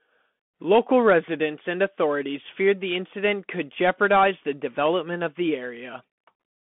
Local residents and authorities feared the incident could jeopardise the development of the area.